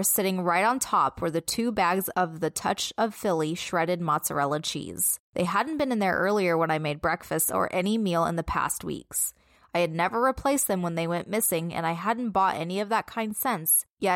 sitting right on top were the two bags of the Touch of Philly shredded mozzarella cheese. They hadn't been in there earlier when I made breakfast or any meal in the past weeks. I had never replaced them when they went missing and I hadn't bought any of that kind since. Yet,